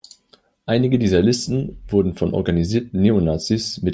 Einige dieser Listen wurden von organisierten Neonazis mit